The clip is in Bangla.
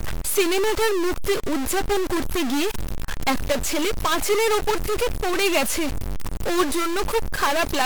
সিনেমাটার মুক্তি উদ্‌যাপন করতে গিয়ে একটা ছেলে পাঁচিলের ওপর থেকে পড়ে গেছে। ওর জন্য খুব খারাপ